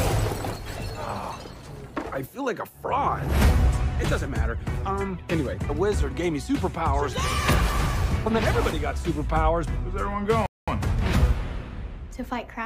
I feel like a fraud. It doesn't matter. Um, anyway, the wizard gave me superpowers. And then everybody got superpowers. Where's everyone going? To fight